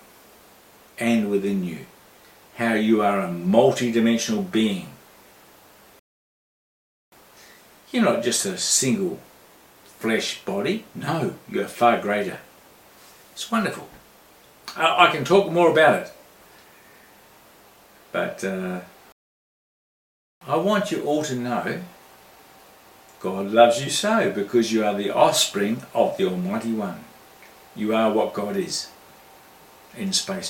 and within you. How you are a multi-dimensional being. You're not just a single flesh body. No, you're far greater. It's wonderful. I, I can talk more about it. But uh, I want you all to know God loves you so because you are the offspring of the Almighty One. You are what God is in space